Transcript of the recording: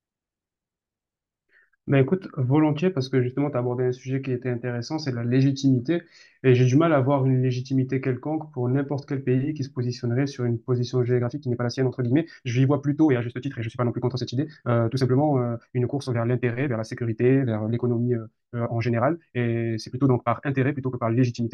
Ben écoute, volontiers, parce que justement, tu as abordé un sujet qui était intéressant, c'est la légitimité. Et j'ai du mal à voir une légitimité quelconque pour n'importe quel pays qui se positionnerait sur une position géographique qui n'est pas la sienne, entre guillemets. J'y vois plutôt, et à juste titre, et je suis pas non plus contre cette idée, euh, tout simplement euh, une course vers l'intérêt, vers la sécurité, vers l'économie euh, euh, en général. Et c'est plutôt donc par intérêt plutôt que par légitimité